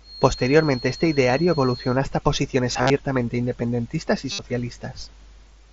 Posteriormente este ideario evolucionó hasta posiciones abiertamente independentistas y socialistas.